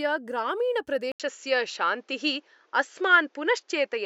ग्रामीणप्रदेशस्य शान्तिः अस्मान् पुनश्चेतयते।